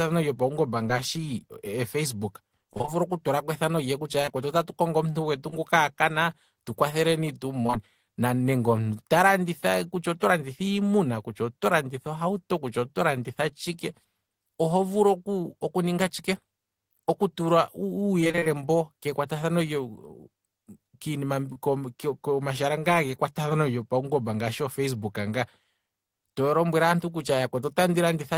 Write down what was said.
yofacebook, nenge omuntu to landitha, kutya oto landitha iimuna kutya oto landitha ohauto, kutya oto landitha tshike, oho vulu oku tula tshike. oku tula uuyelele mbono ke kwatathano, kiinima ngaa komashala goma kwatathano gopaungomba, ngaashi o facebook ngaa, to lombwele aantu kutya otandi landitha